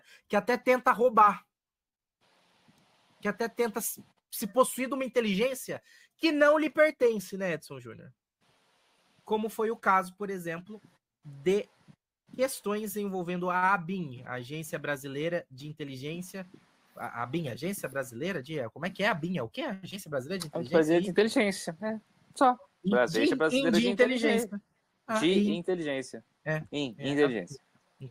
que até tenta roubar. Que até tenta se possuir de uma inteligência que não lhe pertence, né, Edson Júnior? Como foi o caso, por exemplo, de questões envolvendo a ABIN, Agência Brasileira de Inteligência a, a BIM, Agência Brasileira de. Como é que é a BIM? É o que é a Agência Brasileira de é Inteligência? de Inteligência, é. Só. Agência Brasileira de, de, Inteligência. de Inteligência. inteligência. Ah, de inteligência. É. é. inteligência.